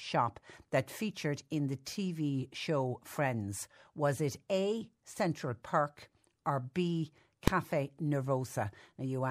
shop that featured in the TV show Friends? Was it A, Central Perk, or B, Cafe Nervosa. Now you